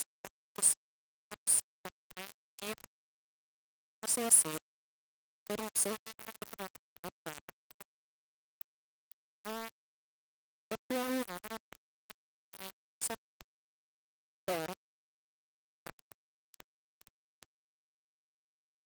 ak pusit, ko pusit kwame murek kemoi, ko seseet koripsei kemoi, ripan akoripe akot tuka, ako ko tyongik kai pa timin ko mii nekekuree sapitek ak toree, konyokwamenech tukuk che kikimin eng' imbar.